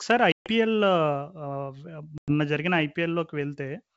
ఒకసారి ఐపీఎల్ మొన్న జరిగిన ఐపీఎల్లోకి వెళ్తే